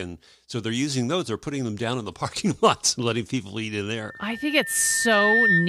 And so they're using those. They're putting them down in the parking lots and letting people eat in there. I think it's so